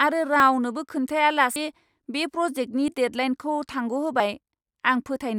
आरो रावनोबो खोन्थायालासे बे प्र'जेक्टनि डेडलाइनखौ थांग'होबाय, आं फोथायनोनो